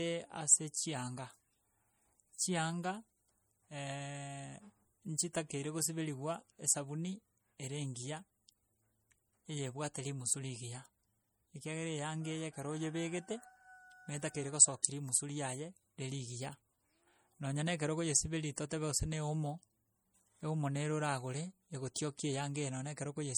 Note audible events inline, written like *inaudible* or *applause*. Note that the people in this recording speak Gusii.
ase chianga, chianga *hesitation* nchitakeire gosiberiwa esabuni ere engiya eye ebwate rimusu rigiya, ekigera eyanga eye ekero oyebegete, netakeire gosokia rimusu riaye rire rigiya nonye na ekero okoyesiberi totebe gose ne omo, eomo nero oragore egotiokia eyanga eye nonye ekero